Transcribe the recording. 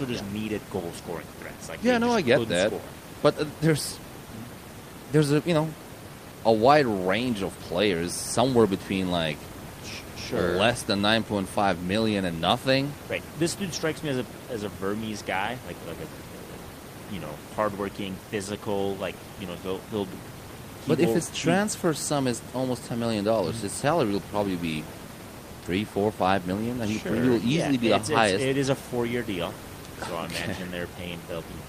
just yeah. needed goal scoring threats. Like yeah, no, I get that. Score. But uh, there's mm-hmm. there's a you know a wide range of players somewhere between like sure less than 9.5 million and nothing right this dude strikes me as a as a Vermes guy like like a uh, you know hardworking physical like you know he'll he'll he but if his transfer sum is almost 10 million dollars mm-hmm. his salary will probably be three, four, five million. I think will easily yeah, be the highest. It's, it is a four-year deal, so I imagine they're paying. They'll you know